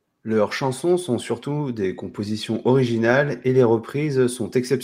Leurs chansons sont surtout des compositions originales et les reprises sont